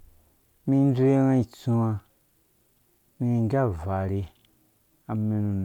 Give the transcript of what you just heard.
umum idzoweunga itsuwa mi nggɛ avare amɛnu